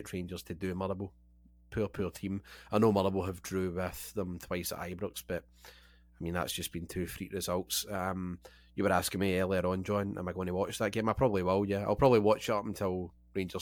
Rangers to do a Poor, poor team. I know Motherwell have drew with them twice at Ibrox, but I mean, that's just been two freak results. Um, you were asking me earlier on, John, am I going to watch that game? I probably will, yeah. I'll probably watch it up until Rangers